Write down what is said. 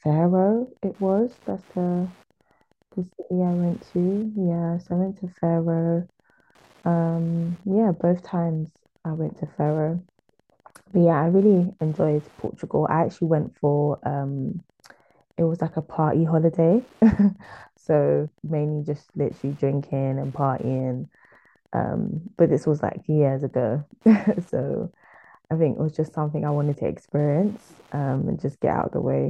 Faro, it was. That's the the city I went to. Yeah, so I went to Faro. Um, yeah, both times I went to Faro. But yeah, I really enjoyed Portugal. I actually went for um it was like a party holiday. So mainly just literally drinking and partying. Um, but this was like years ago. So I think it was just something I wanted to experience um, and just get out of the way.